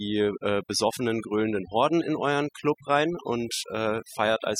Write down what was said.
äh, besoffenen, grölenden Horden in euren Club rein und äh, feiert, als